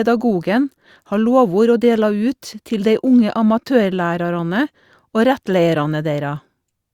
pedagogen har lovord å dela ut til dei unge amatørlærarane og rettleiarane deira.